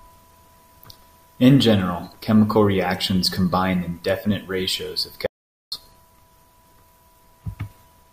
In general, chemical reactions combine in definite ratios of chemicals.